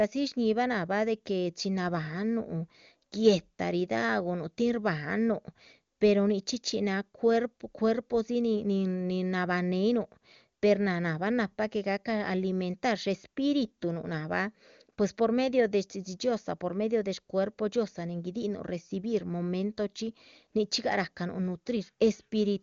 dzi shñíhibah nahabah de que chin nabahnnuh. guéhta ridaúnuh tin rbahanuh pero nichxí chxí náha cuerpo cuerpodzi ni níhin nabáhan néenuh per náh náhabah nahpah que gahca alimentar spiritunuh nahbah pues. por medio deshchxídhxi dhxiózaa, por medio de shcuerpo dhxiózaa nin guidihinuh recibir momentochxí nichxí gah rahcanuh nutrir